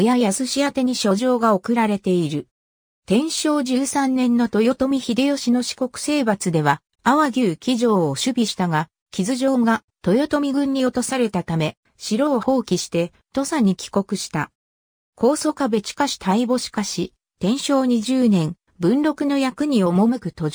親安氏宛に書状が送られている。天正13年の豊臣秀吉の四国征伐では、阿波牛騎城を守備したが、傷城が豊臣軍に落とされたため、城を放棄して、土佐に帰国した。高祖壁地下し大母しかし、天正20年、文禄の役に赴く途